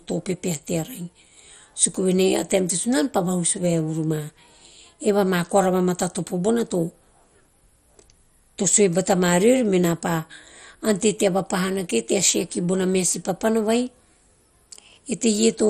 pepeha tearai, suku venei a taem te sunano pa vuhusu vaevuru ma eve ama koara va matatopo bona te sue batu ma riori mena pa ante tea vapahana kia tea share kie bene teie a meha si papana vai, a teie to